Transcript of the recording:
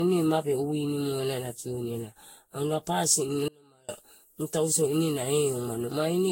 mape winimuo ela na tioni ela auna pasin elana tau wasau ine na eumado ma ine